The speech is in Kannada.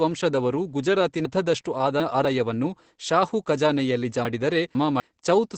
ವಂಶದವರು ಗುಜರಾತಿನಿಂದ ಅರ್ಧದಷ್ಟು ಆದಾಯವನ್ನು ಶಾಹು ಖಜಾನೆಯಲ್ಲಿ ಜಮಾ ಮಾಡಿದರೆ, ಚೌತ್